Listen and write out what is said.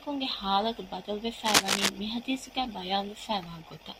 ޙާލަތު ބަދަލުވެފައިވަނީ މި ޙަދީޘުގައި ބަޔާން ވެފައިވާ ގޮތަށް